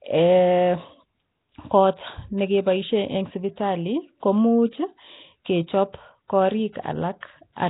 kot nekibaishen en sibitali komuch kechob korolik ab bik